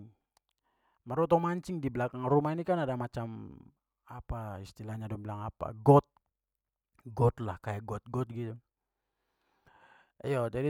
Baru tong mancing di blakang rumah ini kan ada macam, apa, istilahnya dong bilang apa, got, got lah, kayak got-got begitu. Iyo, jadi